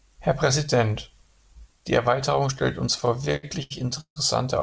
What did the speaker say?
Herr Präsident! Die Erweiterung stellt uns vor wirklich interessante